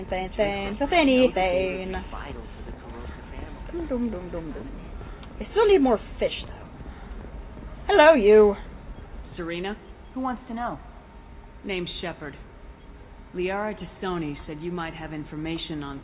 Thane, Thane, Thane, Thane. Doom, doom, doom, doom. I still need more fish, though. Hello, you. Seryna? Who wants to know? Name's Shepard. Liara T'Soni said you might have information on